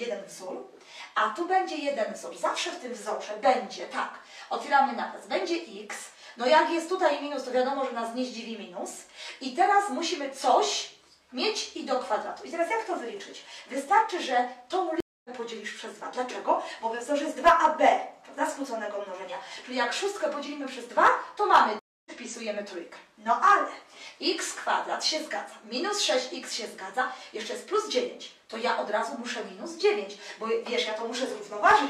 jeden wzór, a tu będzie jeden wzór. Zawsze w tym wzorze będzie, tak, otwieramy nakaz, będzie x, no jak jest tutaj minus, to wiadomo, że nas nie zdziwi minus. I teraz musimy coś mieć i do kwadratu. I teraz jak to wyliczyć? Wystarczy, że tą podzielisz przez 2. Dlaczego? Bo we wzorze jest 2ab, zaskróconego mnożenia. Czyli jak szóstkę podzielimy przez 2, to mamy wpisujemy trójkę. No ale x kwadrat się zgadza, minus 6x się zgadza, jeszcze jest plus 9. To ja od razu muszę minus 9, bo wiesz, ja to muszę zrównoważyć